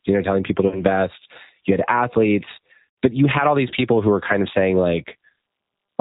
you know, telling people to invest. You had athletes, but you had all these people who were kind of saying like